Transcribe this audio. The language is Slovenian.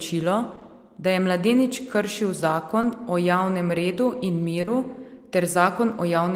odločilo, da je mladenič kršil zakon o javnem redu in miru ter zakon o javnem